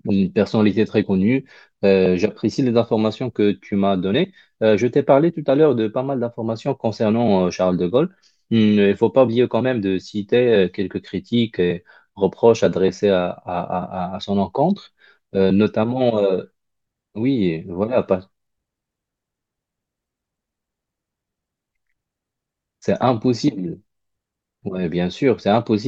une personnalité très connue. Euh, j'apprécie les informations que tu m'as données. Euh, je t'ai parlé tout à l'heure de pas mal d'informations concernant euh, Charles de Gaulle. Hum, Il ne faut pas oublier quand même de citer euh, quelques critiques et reproches adressés à, à- à- à son encontre, Euh, notamment, euh, oui, voilà, pas- c'est impossible. Oui, bien sûr, c'est impossible